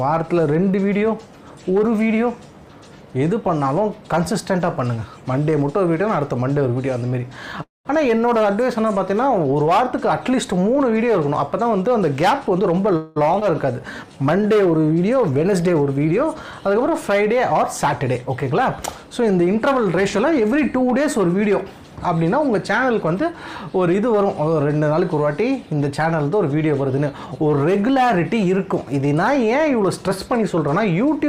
வாரத்தில் ரெண்டு வீடியோ ஒரு வீடியோ எது பண்ணாலும் கன்சிஸ்டண்ட்டாக பண்ணுங்கள் மண்டே மட்டும் ஒரு வீடியோ அடுத்த மண்டே ஒரு வீடியோ அந்தமாரி ஆனால் என்னோட அட்வைஸ் என்ன பார்த்தீங்கன்னா ஒரு வாரத்துக்கு அட்லீஸ்ட் மூணு வீடியோ இருக்கணும் அப்போ தான் வந்து அந்த கேப் வந்து ரொம்ப லாங்காக இருக்காது மண்டே ஒரு வீடியோ வெனஸ்டே ஒரு வீடியோ அதுக்கப்புறம் ஃப்ரைடே ஆர் சாட்டர்டே ஓகேங்களா ஸோ இந்த இன்டர்வல் ரேஷியோவில் எவ்ரி டூ டேஸ் ஒரு வீடியோ அப்படின்னா உங்கள் சேனலுக்கு வந்து ஒரு இது வரும் ஒரு ரெண்டு நாளைக்கு ஒரு வாட்டி இந்த சேனலுக்கு ஒரு வீடியோ வருதுன்னு ஒரு ரெகுலாரிட்டி இருக்கும் இது நான் ஏன் இவ்வளோ ஸ்ட்ரெஸ் பண்ணி சொல்கிறேன்னா யூடியூப்